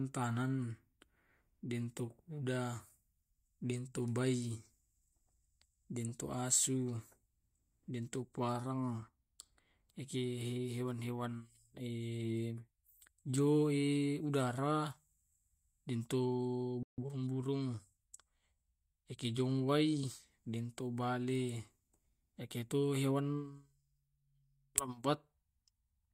jogantanan dentu kuda, dentu bay, dentu asu, dentu buareng. Yaki hewan-hewan jo udarah dentu burung-burung. Ikijong wai, dentu bale. Ikitoi hewan lambat